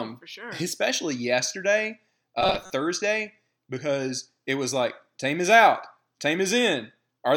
For sure. Especially yesterday, uh, Thursday, because it was like, Tame is out, Tame is in, are